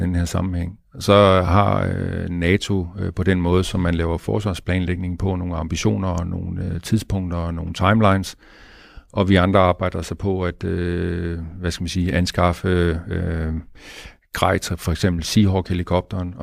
den her sammenhæng, så har øh, NATO øh, på den måde, som man laver forsvarsplanlægning på, nogle ambitioner og nogle øh, tidspunkter og nogle timelines, og vi andre arbejder så på at, hvad skal man sige, anskaffe øh, Grejt, for eksempel Seahawk-helikopteren,